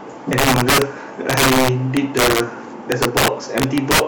any longer I did the there's a box empty box